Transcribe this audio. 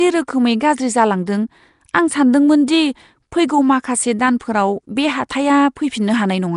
जे रोखोमै गाज्रि जालांदों, आं सानदोंमोन दि फैगौ माखासे दानफोराव बे हाथाइया फैफिननो हानाय नङा।